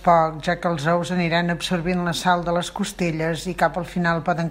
poc, ja que els ous aniran absorbint la sal de les costelles i cap al final poden